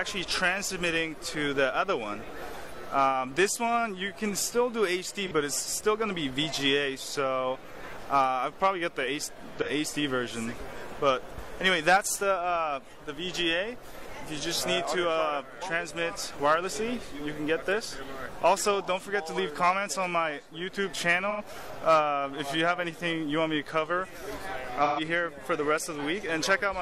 actually transmitting to the other one. Um, this one, you can still do HD, but it's still going to be VGA. So uh, I've probably got the, H the HD version. But Anyway, that's the, uh, the VGA. If you just need to uh, transmit wirelessly, you can get this. Also, don't forget to leave comments on my YouTube channel. Uh, if you have anything you want me to cover, I'll be here for the rest of the week. And check out my